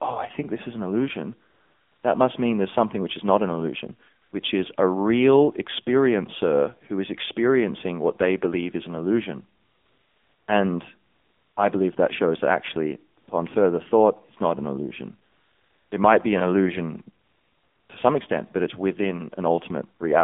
oh, I think this is an illusion, that must mean there's something which is not an illusion, which is a real experiencer who is experiencing what they believe is an illusion. And I believe that shows that actually, upon further thought, it's not an illusion. It might be an illusion to some extent, but it's within an ultimate